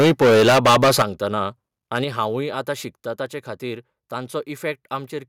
पळयलां बाबा सांगतना आनी हांवूय आतां शिकतां ताचे खातीर तांचो इफेक्ट आमचेर